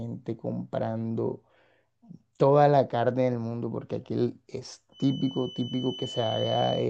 gente comprando toda la carne del mundo, porque aquí el- es típico, típico que se haga